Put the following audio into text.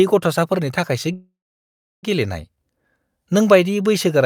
गथ'साफोरनि थाखायसो गेलेनाय। नोंबायदि बैसोगोराया